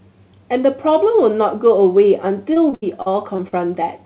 and the problem will not go away until we all confront that